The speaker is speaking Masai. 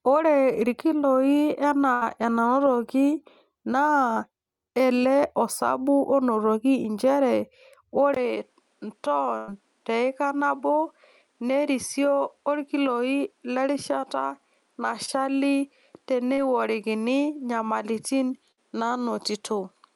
Ore irkiloi enaa enanotoki naa ele osabu onotoki nchere ore toon teika nabo nerisio orkilooi lerishata nashali teineworikini nyamalitin naanotito.